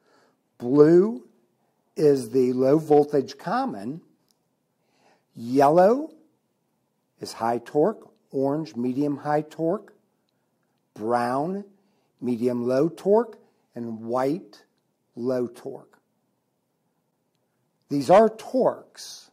Blue is the low voltage common. Yellow is high torque, orange, medium high torque, brown, medium low torque, and white, low torque. These are torques,